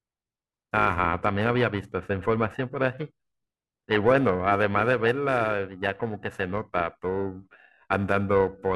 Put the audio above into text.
Ajá, también había visto esa información por aquí. Y bueno, además de verla, ya como que se nota tú andando por